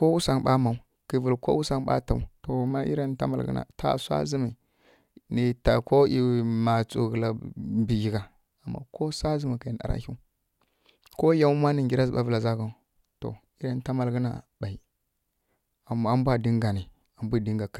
ko wǝ swangǝ mba maw kǝvǝl ko wǝ swangǝ ba taw ma ri nǝ ta malghǝna ta swa zǝmǝ kǝvǝl ko ta ko ma tsu mbǝ ghyiko swa zǝma kǝ nari ghiw ko yam tǝ gyiraza nǝ vǝlaghaw to ma nǝ ta malaghǝ miyǝ a diga ni ya